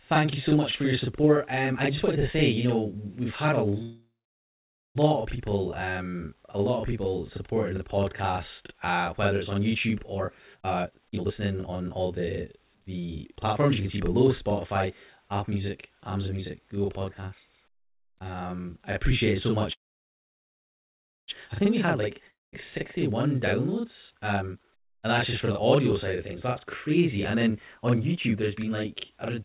Thank you so much for your support. Um, I just wanted to say, you know, we've had a lot of people, um, a lot of people supporting the podcast, uh, whether it's on YouTube or, uh, you know, listening on all the the platforms you can see below: Spotify, Apple Music, Amazon Music, Google Podcasts. Um, I appreciate it so much. I think we had like like sixty one downloads. Um, and that's just for the audio side of things. So that's crazy. And then on YouTube, there's been like a